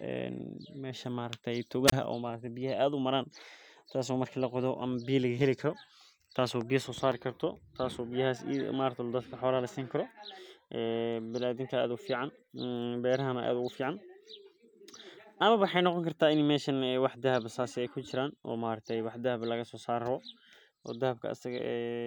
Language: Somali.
ama togaha biyaha aad u maran tas oo biya laga heli karo tas oo biya sosari karto tas oo biyahas iyada eh xolaha lasini karo ee aad ufican amawa maxee noqoni kartaa in dahab laga sosaro oo dahabkas iyada eh